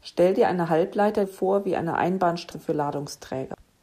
Stell dir eine Halbleiter-Diode vor wie eine Einbahnstraße für Ladungsträger.